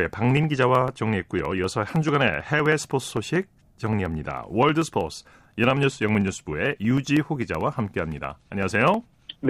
박민 기자와 정리했고요. 이어서 한 주간의 해외 스포츠 소식 정리합니다. 월드 스포츠 연합뉴스 영문뉴스부의 유지호 기자와 함께합니다. 안녕하세요. 네,